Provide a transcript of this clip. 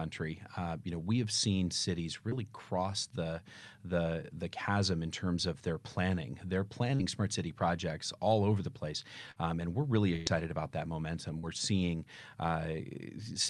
country. Uh, you know, we have seen cities really cross the, the the chasm in terms of their planning. They're planning smart city projects all over the place, um, and we're really excited about that momentum. We're seeing uh, cities